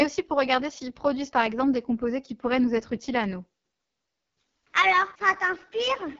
aussi pour regarder s'ils produisent par exemple des composés qui pourraient nous être utiles à nous. Alors, ça t'inspire